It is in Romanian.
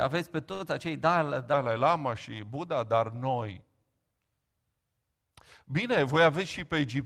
aveți pe toți acei Dalai Lama și Buddha, dar noi. Bine, voi aveți și pe egipteni,